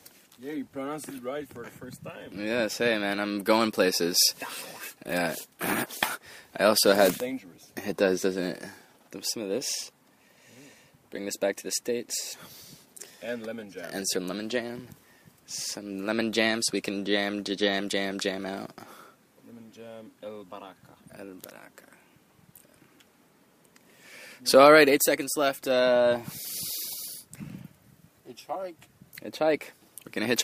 Yeah, you pronounced it right for the first time. Yeah, say, man, I'm going places. Yeah. I also had. It's dangerous. It does, doesn't it? Some of this. Bring this back to the States, somebody. And lemon jam. And some lemon jam. Some lemon jam so we can jam, jam, jam, jam out. Lemon jam, El Baraka. El Baraka. So, all right, eight seconds left. Uh, Hitchhike. We're gonna